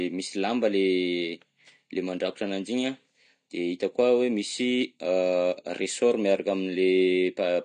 misy lamba le le mandrakotra ananjy iny an, de hita koa hoe misy ressort miaraka am'le pa-